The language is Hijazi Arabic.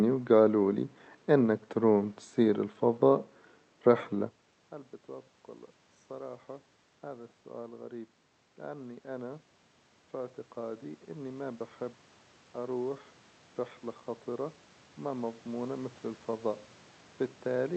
وقالوا لي إنك تروم تسير الفظاء رحلة، هل بتوافق ولا لا؟ الصراحة هذا السؤال غريب لأني أنا في اعتقادي إني ما بحب اروح رحلة خطرة ما مظمونة مثل الفظاء, بالتالي